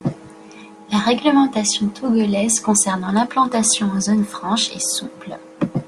La réglementation togolaise concernant l’implantation en zone franche est souple.